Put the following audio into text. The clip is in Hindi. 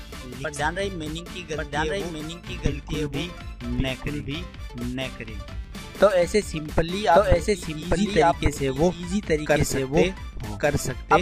लिख सकते हो पर ध्यान रहे मीनिंग की गलती है वो बिल्कुल भी न करेंगे तो ऐसे सिंपली आप बहुत ही ईजी तरीके से वो कर सकते